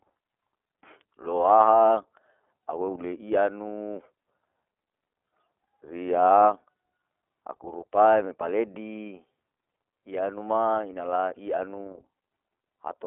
lohaha, au eu leiya nu, riya aku rupai ni paledi, iyanu ma inala ianu, hato